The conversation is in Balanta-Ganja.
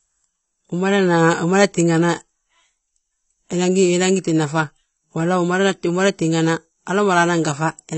mada tígana, inan giti nafa, walla wi mada tíngana, hala ma raanan gaŧa, anan gaŧa haji ma. Julin byooŋ wi mada tígana, inan giti nafa, walla wi mada tíngana, hala ma raanan gaŧa,